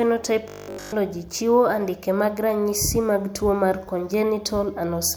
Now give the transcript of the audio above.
Phenotype Ontology chiwo andike mag ranyisi mag tuo mar congenital anosmia.